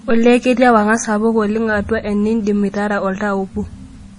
olly ketii ewang'an sapuk ooleng atua ene indim atara oltaa obo